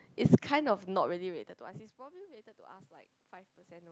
is kinds of not really weight the talk I is probably weighted to ask like five percent